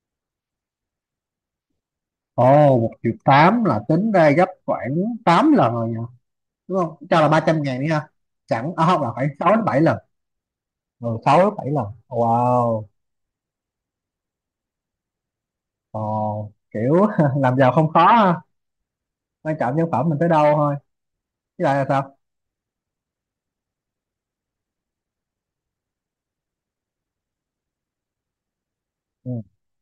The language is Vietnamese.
ồ một triệu tám là tính ra gấp khoảng 8 lần rồi nhỉ đúng không cho là ba trăm ngàn đi ha chẳng à, không là khoảng sáu đến bảy lần ừ, 6 đến bảy lần wow ờ, kiểu làm giàu không khó ha quan trọng nhân phẩm mình tới đâu thôi chứ lại là sao ừ.